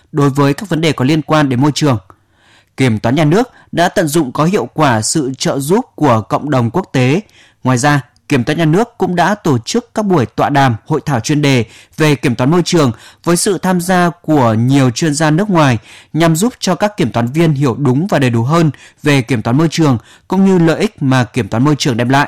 đối với các vấn đề có liên quan đến môi trường. Kiểm toán nhà nước đã tận dụng có hiệu quả sự trợ giúp của cộng đồng quốc tế. Ngoài ra, Kiểm toán nhà nước cũng đã tổ chức các buổi tọa đàm, hội thảo chuyên đề về kiểm toán môi trường với sự tham gia của nhiều chuyên gia nước ngoài nhằm giúp cho các kiểm toán viên hiểu đúng và đầy đủ hơn về kiểm toán môi trường cũng như lợi ích mà kiểm toán môi trường đem lại.